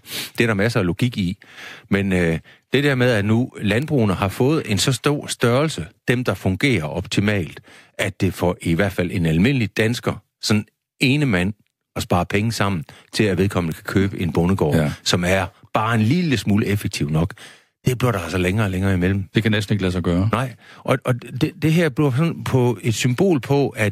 Det er der masser af logik i. Men øh, det der med, at nu landbrugene har fået en så stor størrelse, dem der fungerer optimalt, at det får i hvert fald en almindelig dansker, sådan ene mand, at spare penge sammen, til at vedkommende kan købe en bondegård, ja. som er bare en lille smule effektiv nok. Det bliver der altså længere og længere imellem. Det kan næsten ikke lade sig gøre. Nej, og, og det, det her bliver sådan på et symbol på, at